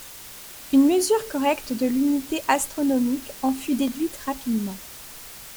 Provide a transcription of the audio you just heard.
Une mesure correcte de l'unité astronomique en fut déduite rapidement.